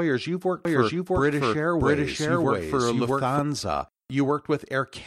You've worked for British Airways, you've worked for Lufthansa, you worked with Air